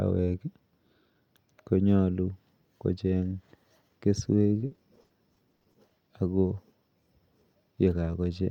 kahawek konyolu kocheng keswek ako yekakocheng